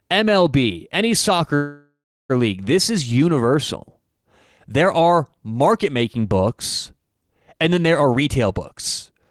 MLB, any soccer league. This is universal. There are market making books and then there are retail books.